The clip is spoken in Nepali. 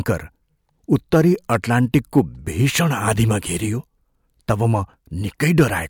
ट्याङ्कर उत्तरी अटलान्टिकको भीषण आँधीमा घेरियो तब म निकै डराएको